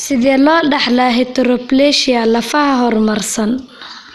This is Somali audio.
Sidee loo dhaxlaa heteroplasia lafaha horumarsan?